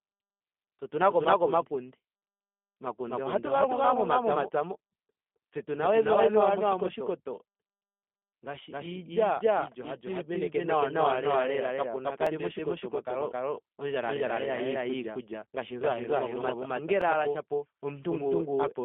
Tse otuna ko omakunde. Omakunde ohatu ga longo ngaa momapya mo. Tse tuna wo evi ewanawa moshikoto. ngaashi iilya. iilya ohatu yi meneke nawa nawa lela lela kapena kandi wete moshikoto mwa kala ondjala lela lela yiikulya ngaashi mbi hayi longwa momapya. ongele shapo omuntu ngu a pewa